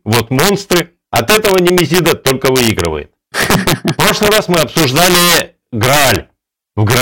вот монстры. От этого Немезида только выигрывает. В прошлый раз мы обсуждали Грааль. В